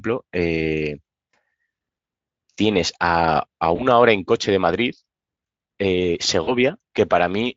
ejemplo, eh, tienes a, a una hora en coche de Madrid, eh, Segovia, que para mí...